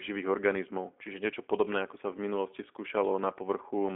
živých organizmov. Čiže niečo podobné, ako sa v minulosti skúšalo na povrchu